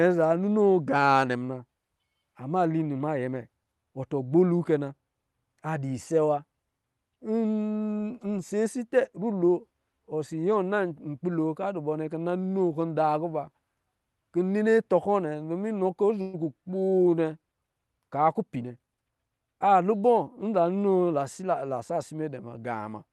za ninoo gaa dɛ muna ama li inuma ayɛ mɛ wɔtɔ gbdu kɛ na adɔ̄ isɛ wa n se sitɛ rilo osi yiwɔ na nkpi lo kɔ̄ a dɔ̄ bɔ nne kɔ́ ninoo kɔ̄ da kwa, kɔ̄ n ninii atɔ kɔ̄ nnɛ dume nɔ kɛ yi kukpoo nnɛ kaa kupi nnɛ a lubɔ n zaa ninoo na sila, na sa sime dɛ ma gaa mura